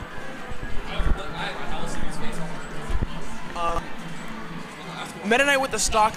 Um, Knight with the stock